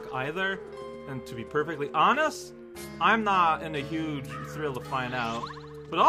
either. And to be perfectly honest, I'm not in a huge thrill to find out. But